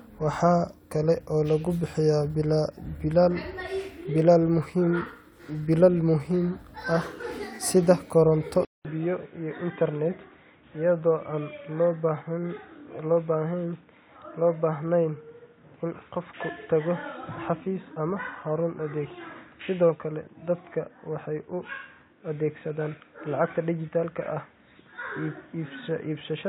Waxa kale oo lagu bixiyaa biilal muhiim ah sida koronto, biyo, iyo internet, iyadoo aan loo baahnayn in qofku tago xafiis ama xarun adeeg. Sidoo kale, dadka waxay u adeegsadaan lacagta dijitaalka ah iibsashada